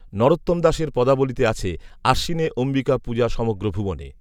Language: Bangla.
নরোত্তম দাসের পদাবলিতে আছে, আশ্বিনে অম্বিকা পূজা সমগ্র ভুবনে